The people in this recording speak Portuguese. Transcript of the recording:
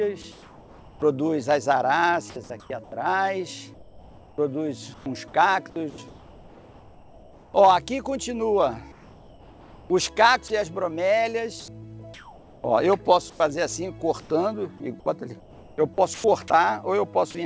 produz as aráceas aqui atrás, produz uns cactos. Ó, aqui continua os cactos e as bromélias. Ó, eu posso fazer assim, cortando, e bota ali. Eu posso cortar ou eu posso vir